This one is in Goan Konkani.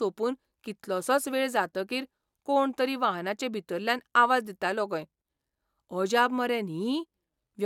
सोंपून कितलोसोच वेळ जातकीर कोण तरी वाहनाचे भितरल्यान आवाज दितालो खंय. अजाप मरे, न्ही?